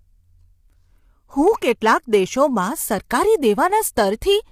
હું કેટલાક દેશોમાં સરકારી દેવાના સ્તરથી